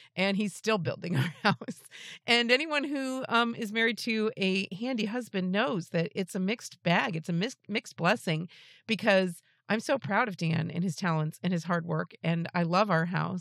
and he's still building our house. And anyone who um, is married to a handy husband knows that it's a mixed bag, it's a mis- mixed blessing because. I'm so proud of Dan and his talents and his hard work, and I love our house.